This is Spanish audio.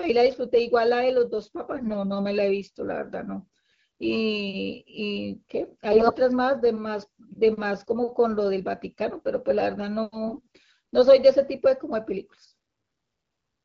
ahí la disfruté. Igual la de los dos papas, no, no me la he visto, la verdad, no. Y, y qué, hay otras más de más, de más como con lo del Vaticano, pero pues la verdad no, no soy de ese tipo de como de películas.